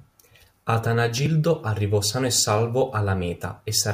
Atanagildo arrivò sano e salvo alla meta e sarà